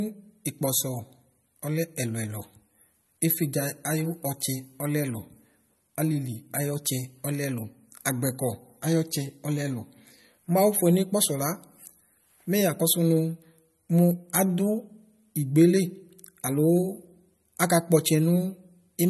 ikpɔsɔ ɔlɛ ɛlʋ ɛlʋ, ifidza ayʋ ɔtsɛ ɔlɛ ɛlʋ alili ayʋ ɔtsɛ ɔlɛ ɛlʋ agbɛkɔ ayʋtsɛ ɔlɛ ɛlʋ mawʋfʋɛ nikpɔsɔ lamɛ yakɔsʋ nʋ mʋ adʋ igbele alʋ akakpɔ ɔtsɛ nʋ